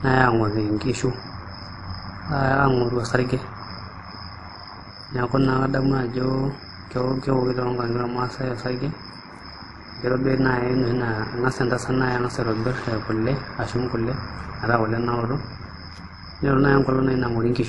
naai aang'orr nkishu aang'oru osarge neeku naa kadamu ajo keoki toonkang'itie ormaasae osarge kitobiri naai enoshi naa keng'as entasat ashum kule metaa kule naoto ning'oruni naai enkolong' nang'ori nkishu